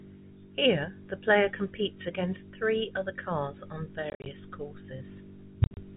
Here the player competes against three other cars on various courses.